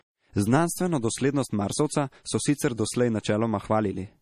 Znanstveno doslednost Marsovca so sicer doslej načeloma hvalili.